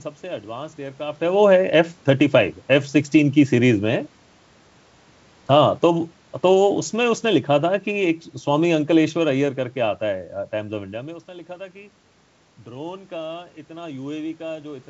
सबसे advanced aircraft है वो है F thirty five F sixteen की सीरीज में हाँ तो तो उसमें उसने लिखा था कि एक स्वामी अंकलेश्वर अय्यर करके आता है टाइम्स ऑफ इंडिया में उसने लिखा था कि ड्रोन का इतना यूएवी का जो इतना